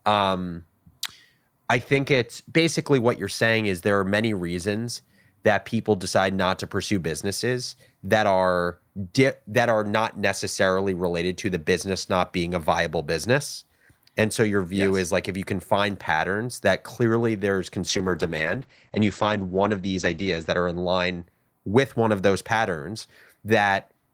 um, I think it's basically what you're saying is there are many reasons that people decide not to pursue businesses that are di- that are not necessarily related to the business not being a viable business. And so your view yes. is like if you can find patterns that clearly there's consumer demand and you find one of these ideas that are in line with one of those patterns that